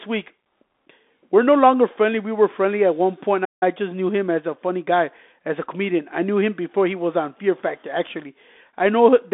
week, We're no longer friendly. We were friendly at one point. I just knew him as a funny guy, as a comedian. I knew him before he was on Fear Factor, actually. I know that